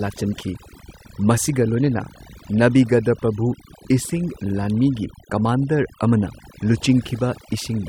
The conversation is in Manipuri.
ꯂꯥꯆꯟꯈꯤ, ꯃꯁꯤꯒ ꯂꯣꯏꯅꯅ ꯅꯕꯤꯒꯗꯄ꯭ꯔꯚꯨ ꯏꯁꯤꯡ ꯂꯥꯟꯃꯤꯒꯤ ꯀꯃꯥꯟꯗꯔ ꯑꯃꯅ ꯂꯨꯆꯤꯡꯈꯤꯕ ꯏꯁꯤꯡ